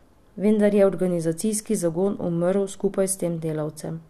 Vendar je organizacijski zagon umrl skupaj s tem delavcem.